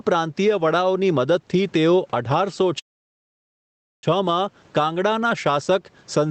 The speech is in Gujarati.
પ્રાંતીય વડાઓની મદદથી તેઓ અઢારસો છમાં કાંગડાના શાસક